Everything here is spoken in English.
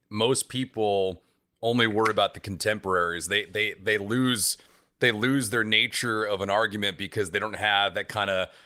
most people only worry about the contemporaries. They they they lose they lose their nature of an argument because they don't have that kind of